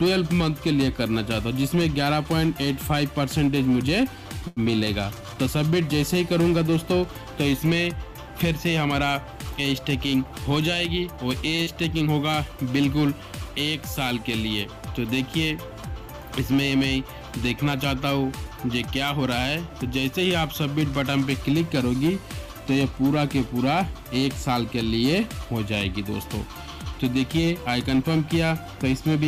twelve month के लिए करना चाहता हूँ जिसमें 11.85 परसेंटेज मुझे मिलेगा तो सबमिट जैसे ही करूँगा दोस्तों तो इसमें फिर से हमारा ए स्टेकिंग हो जाएगी वो ए स्टेकिंग होगा बिल्कुल एक साल के लिए तो देखिए इसमें मैं देखना चाहता हूँ ये क्या हो रहा है तो जैसे ही आप सबमिट बटन पे क्लिक करोगी तो ये पूरा के पूरा एक साल के लिए हो जाएगी दोस्तों तो देखिए आई कंफर्म किया तो इसमें भी